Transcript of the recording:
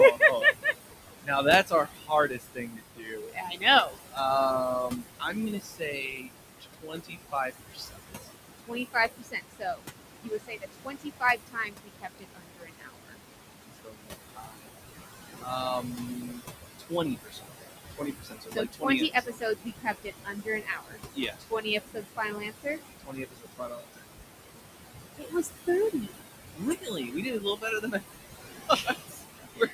oh now that's our hardest thing to do. I know. Um, I'm gonna say twenty five percent. Twenty five percent. So you would say that twenty five times we kept it under an hour. Oh, that's still even high. Um, twenty percent. Twenty percent. So, so, like twenty, 20 episodes. episodes. we kept it under an hour. Yeah. Twenty episodes. Final answer. Twenty episodes. Final answer. It was thirty. Really? We did a little better than I thought